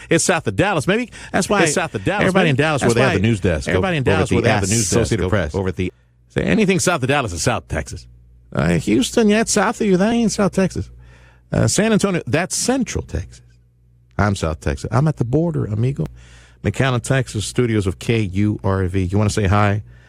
It's south of Dallas. Maybe that's why everybody in Dallas, where they have the news desk over at the Associated Press, say anything south of Dallas is South Texas. Uh, Houston, yeah, it's south of you. That ain't South Texas. Uh, San Antonio, that's Central Texas. I'm South Texas. I'm at the border, amigo. McAllen, Texas, studios of KURV. You want to say hi